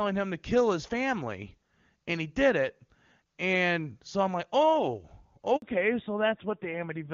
telling him to kill his family and he did it. And so I'm like, oh, okay, so that's what the Amityville